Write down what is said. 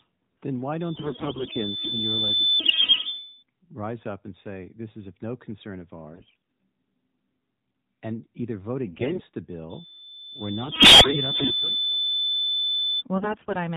Then why don't the Republicans in your legislature rise up and say, this is of no concern of ours, and either vote against the bill or not bring it up in the first place? Well, that's what I'm